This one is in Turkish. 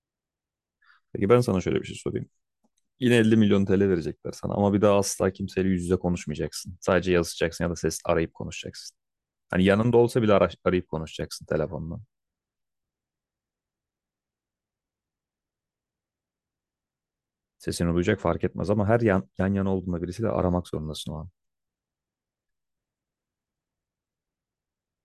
Peki ben sana şöyle bir şey sorayım. Yine 50 milyon TL verecekler sana ama bir daha asla kimseyle yüz yüze konuşmayacaksın. Sadece yazacaksın ya da ses arayıp konuşacaksın. Hani yanında olsa bile ara- arayıp konuşacaksın telefonla. Sesini duyacak fark etmez ama her yan, yan yana olduğunda birisiyle aramak zorundasın o an.